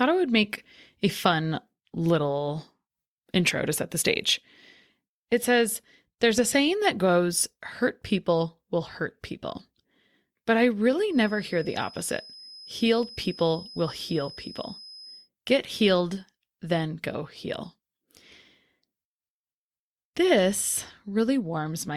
thought I would make a fun little intro to set the stage. It says, There's a saying that goes, hurt people will hurt people. But I really never hear the opposite healed people will heal people. Get healed, then go heal. This really warms my